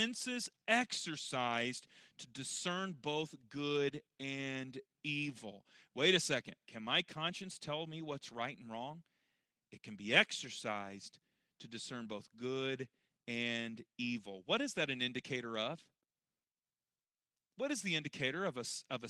senses exercised to discern both good and evil. Wait a second. Can my conscience tell me what's right and wrong? It can be exercised to discern both good and evil. What is that an indicator of? What is the indicator of a, of a